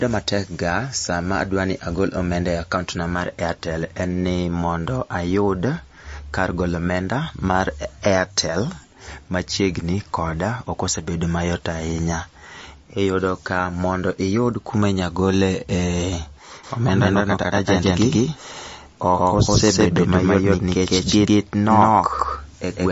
matekga sama adwa ni agol omenda e akaont na mar Airtel en ni mondo ayud kar golo omenda mar Airtel machiegni koda ok osebedo mayot ahinya. Iyudo ka mondo iyud kuma inyalo gole eh omendano kata ajent gi ok osebedo mayot nikech ginok e